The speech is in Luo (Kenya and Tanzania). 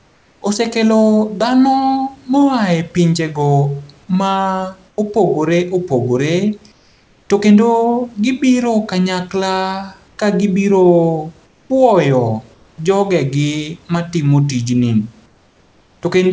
osekelo dhano moae pinjego ma opogore opogore, to kendo gibiro kanyakla, kagibiro puoyo jogegi matimo tijni. To